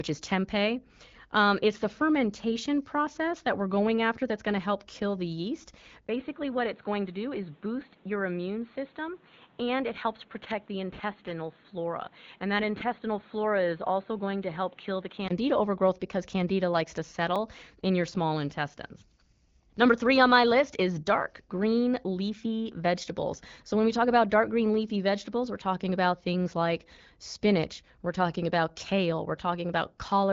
which is tempeh. Um, it's the fermentation process that we're going after that's going to help kill the yeast. Basically, what it's going to do is boost your immune system and it helps protect the intestinal flora. And that intestinal flora is also going to help kill the candida overgrowth because candida likes to settle in your small intestines. Number three on my list is dark green leafy vegetables. So, when we talk about dark green leafy vegetables, we're talking about things like spinach, we're talking about kale, we're talking about collard